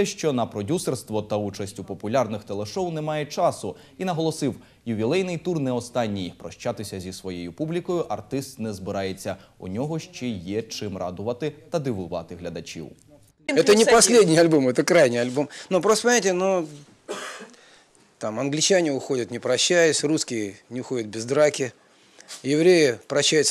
що на продюсерство та участь у популярних телешоу немає часу, і наголосив, ювілейний тур не останній. Прощатися зі своєю публікою артист не збирається. У нього ще є чим радувати та дивувати глядачів. Это не последний альбом, это крайний альбом. Но просто, понимаете, ну, там англичане уходят, не прощаясь, русские не уходят без драки, евреи прощаются,